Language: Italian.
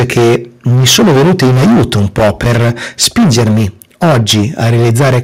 che mi sono venute in aiuto un po' per spingermi oggi a realizzare